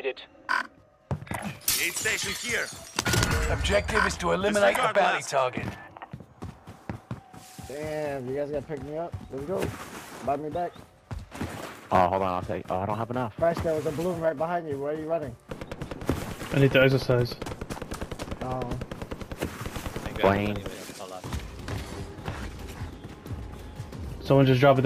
it. Aid station here. Objective is to eliminate the bounty target. Damn, you guys gotta pick me up. Let's go. Buy me back. Oh, hold on, I'll take. Oh, I don't have enough. Crash, there was a balloon right behind you. Where are you running? I need to exercise. Oh. Blaine. Someone just dropped it